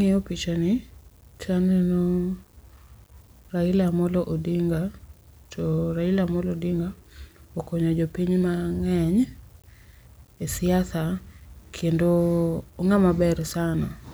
pichani taneno Raila Amollo Odinga to Raila Amollo Odinga okonyo jopiny mangeny e siasa kendo o ng'ama ber sana